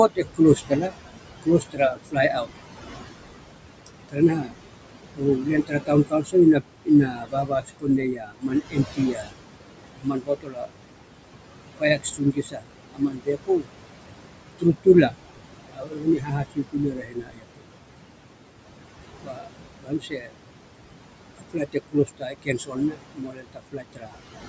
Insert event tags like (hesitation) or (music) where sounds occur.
e klos tala klos tara plai aut, taranaha u len tara taun kaunsol i na- i na baba ts’pon neia a man emti (hesitation) a man botolo paia ekstinguisa a man bekö turu tula a berebani hahatsiu tula i rehina epot ba baluse a plait te klos (hesitation) e kensol na moa len ta plait tara